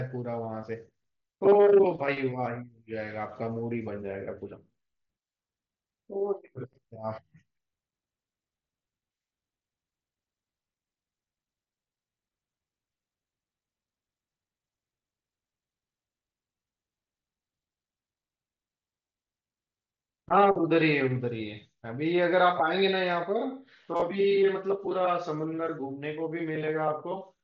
है पूरा वहां से तो भाई वाह ही हो जाएगा आपका मूड ही बन जाएगा पूरा तो हाँ उधर ही है उधर ही है अभी अगर आप आएंगे ना यहाँ पर तो अभी ये मतलब पूरा समंदर घूमने को भी मिलेगा आपको